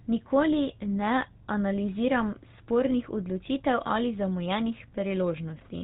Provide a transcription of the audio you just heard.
Nikoli ne analiziram spornih odločitev ali zamujenih priložnosti.